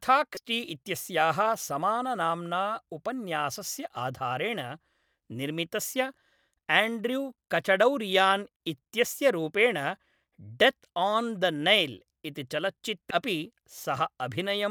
Christie इत्यस्याः समाननाम्ना उपन्यासस्य आधारेण निर्मितस्य एण्ड्रयू कचडौरियान् इत्यस्य रूपेण डेत् आन् द नैल् इति चलच्चित्रे अपि सः अभिनयम्